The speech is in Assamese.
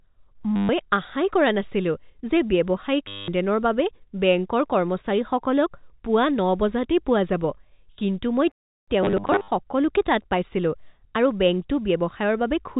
মই আশাই কৰা নাছিলোঁ যে ব্যৱসায়িক লেনদেনৰ বাবে বেংকৰ কৰ্মচাৰীসকলক পুৱা ন বজাতেই পোৱা যাব কিন্তু মই তেওঁলোকৰ সকলোকে তাত পাইছিলোঁ আৰু বেংকটো ব্যৱসায়ৰ বাবে